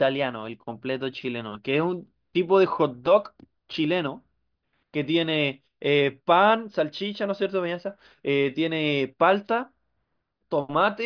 italiano, el completo chileno, que es un tipo de hot dog chileno que tiene eh, pan, salchicha, ¿no es cierto, Beñaza? Eh, tiene palta, tomate